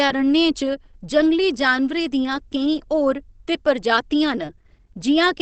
अभयारण्यें च जंगली जानवरें दियां केईं होर ते प्रजातियां न जि'यां